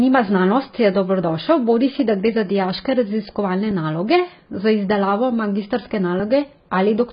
zanima znanost, je dobrodošel, bodisi da gre za dijaške raziskovalne naloge, za izdelavo magistrske naloge ali